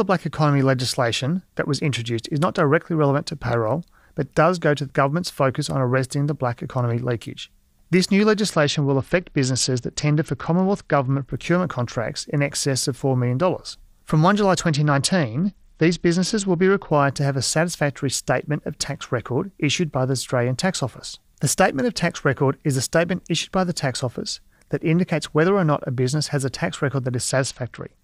black economy legislation that was introduced is not directly relevant to payroll, but does go to the government's focus on arresting the black economy leakage. This new legislation will affect businesses that tender for Commonwealth Government procurement contracts in excess of $4 million. From 1 July 2019, these businesses will be required to have a satisfactory statement of tax record issued by the Australian Tax Office. The statement of tax record is a statement issued by the Tax Office that indicates whether or not a business has a tax record that is satisfactory,